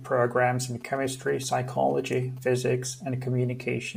programs in chemistry, psychology, physics, and communications.